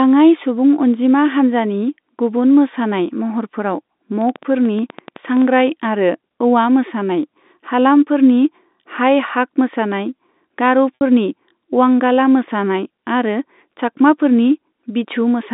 बाङाइ सुबुं अनजिमा हान्जानि गुबुन मोसानाय महरफोराव मगफोरनि सांग्राई आरो औवा मोसानाय, हालामफोरनि हाइ हाक मोसानाय, गार'फोरनि अवांगाला मोसानाय आरो चाकमाफोरनि बिझु मोसानाय।